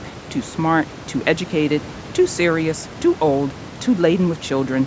too smart, too educated, too serious, too old, too laden with children,